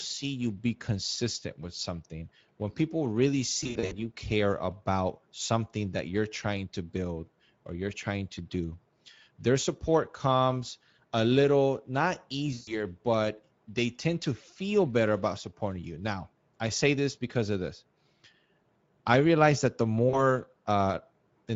see you be consistent with something, when people really see that you care about something that you're trying to build or you're trying to do, their support comes a little not easier, but they tend to feel better about supporting you. Now, I say this because of this. I realize that the more, uh, in